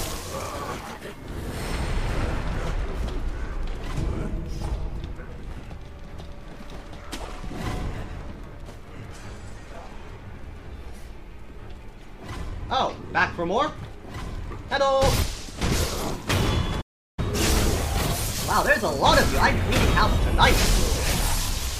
Oh, back for more? Hello! Wow, there's a lot of you. I'm cleaning house tonight.